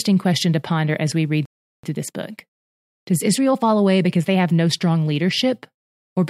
question to ponder as we read through this book Does Israel fall away because they have no strong leadership or